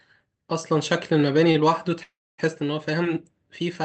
اصلا شكل المباني لوحده تحس ان هو فاهم في